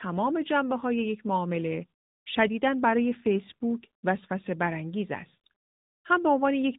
تمام جنبه های یک معامله شدیداً برای فیسبوک وسوسه برانگیز است. هم به عنوان یک